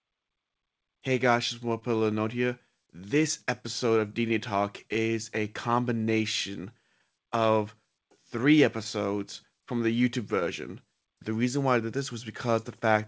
Hey guys, just want to put a little note here. This episode of D&D Talk is a combination of three episodes from the YouTube version. The reason why I did this was because the fact